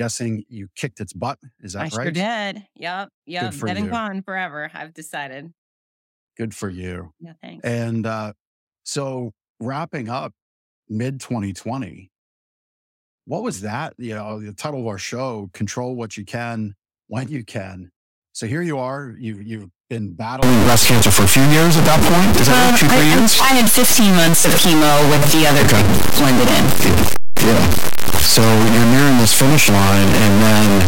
guessing you kicked its butt. Is that I right? I sure did. Yep. Yep. Dead and gone forever. I've decided. Good for you. Yeah, thanks. And uh, so wrapping up mid 2020, what was that? You know, the title of our show, control what you can when you can. So here you are. You you've been battling breast cancer for a few years at that point. Is that uh, right? Two, three I, years? I, I, had 15 months of chemo with the other okay. blended in. Yeah. Yeah. So you're nearing this finish line and then